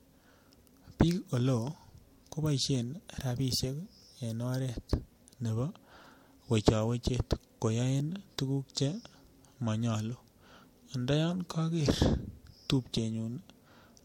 Biik oleo kobaisien rapisiek en oret nebo wechawechet koyoen tuguk chemanyalu. Ndayon kager tupchenyun